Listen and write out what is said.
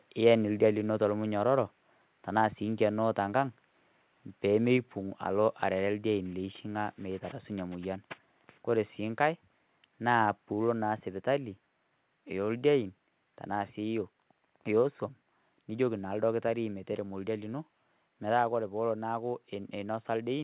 iyen ildia lino tolmunyororo tenaa inkenoo tenkang pee meipung alo arare ildien leishinga mengasu ina moyian, kore sii nkae naa puulo na sipitale yooldien tenaa sii iyioso nijoki naa ildakitari metaremo ildia lino metaa sii teneeku etoonyo ildien